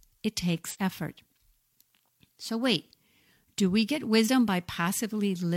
It takes effort. So, wait, do we get wisdom by passively